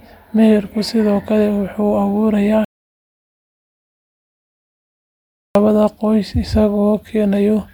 Meherku sidoo kale wuxuu abuurayaa labada qoys isagoo keena